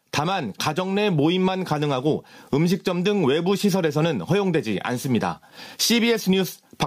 다만 가정 내 모임만 가능하고 음식점 등 외부 시설에서는 허용되지 않습니다. CBS 뉴스